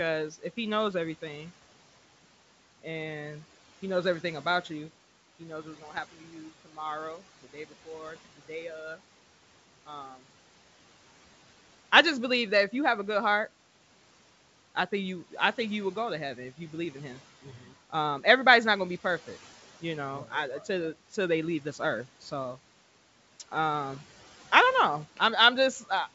because if he knows everything and he knows everything about you, he knows what's going to happen to you tomorrow, the day before, the day of. Um I just believe that if you have a good heart, I think you I think you will go to heaven if you believe in him. Mm-hmm. Um everybody's not going to be perfect. Right, you know, right, I, right, till till they leave this earth. So um, I don't know. I'm I'm just uh,